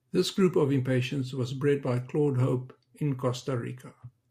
This group of impatiens was bred by Claude Hope in Costa Rica.